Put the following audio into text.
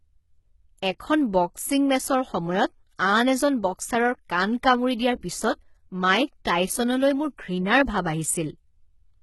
এখন বক্সিং মেচৰ সময়ত আন এজন বক্সাৰৰ কাণ কামুৰি দিয়াৰ পিছত মাইক টাইছনলৈ মোৰ ঘৃণাৰ ভাব আহিছিল।